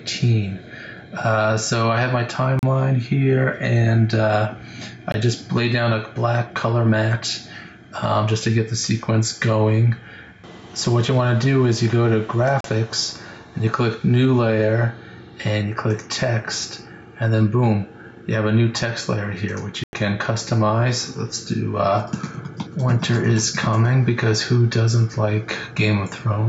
Uh, so I have my timeline here, and uh, I just laid down a black color matte um, just to get the sequence going. So what you want to do is you go to Graphics, and you click New Layer, and you click Text, and then boom you have a new text layer here, which can customize. Let's do uh, winter is coming because who doesn't like Game of Thrones?